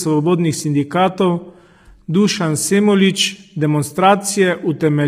svobodnih sindikatov Dušan Semolič demonstracije